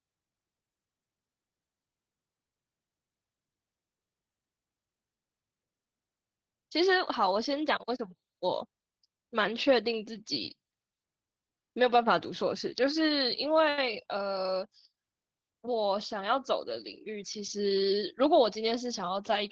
其实好，我先讲为什么我蛮确定自己没有办法读硕士，就是因为呃，我想要走的领域，其实如果我今天是想要在一